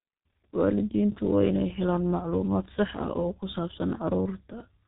Waalidiintu waa inay helaan macluumaad sax ah oo ku saabsan carruurta.